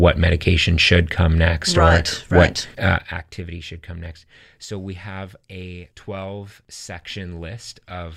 what medication should come next right, or right. what uh, activity should come next. So we have a 12 12 section list of